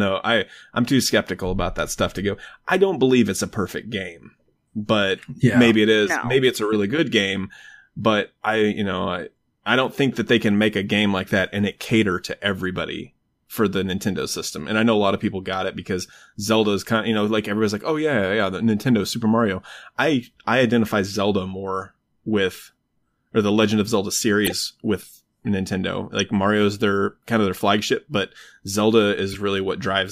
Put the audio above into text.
know. I I'm too skeptical about that stuff to go. I don't believe it's a perfect game. But yeah. maybe it is. No. Maybe it's a really good game, but I, you know, I I don't think that they can make a game like that and it cater to everybody for the Nintendo system. And I know a lot of people got it because Zelda's kind of, you know, like everybody's like, "Oh yeah, yeah, the Nintendo Super Mario." I I identify Zelda more with or the Legend of Zelda series with Nintendo. Like Mario's their kind of their flagship, but Zelda is really what drives